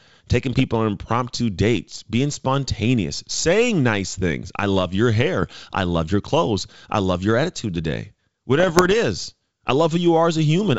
taking people on impromptu dates, being spontaneous, saying nice things. I love your hair. I love your clothes. I love your attitude today. Whatever it is, I love who you are as a human.